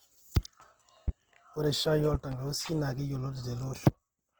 ore shaai oltangausi naa yioloti tele osho